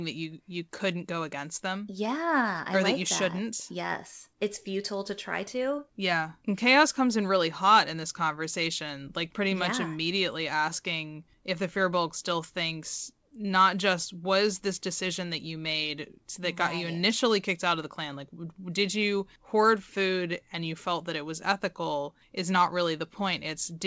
that you you couldn't go against them yeah I or like that you that. shouldn't yes it's futile to try to yeah and chaos comes in really hot in this conversation like pretty much yeah. immediately asking if the firbolg still thinks not just was this decision that you made that got right. you initially kicked out of the clan like did you hoard food and you felt that it was ethical is not really the point it's did